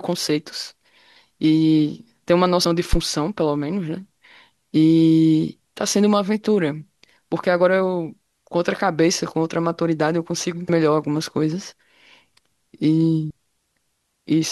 conceitos e ter uma noção de função, pelo menos, né? E tá sendo uma aventura, porque agora eu, com outra cabeça, com outra maturidade, eu consigo entender melhor algumas coisas. E isso,